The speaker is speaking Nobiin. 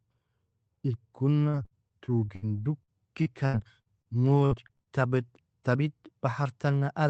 irkuna tugin duki kan moj tabid bahar tana